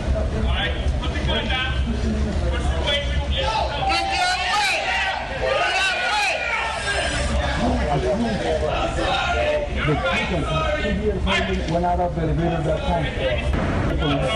The chicken, two years went out of the elevator that time.